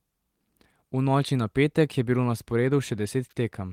V noči na petek je bilo na sporedu še deset tekem.